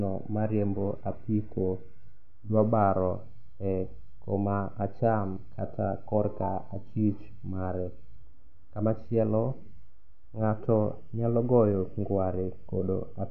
mariembo apiko dwa baro e kuma acham kata korka achich mare. Kamachielo ng'ato nyalo goyo ngware kod